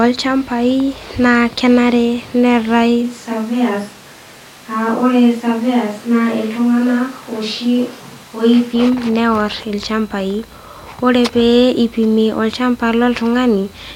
olchambai naa kenare neatae saveyas, ore saveyas naa iltunganak oshi oipim, neworr ilchambai, ore peeipimi olchamba le ltungani,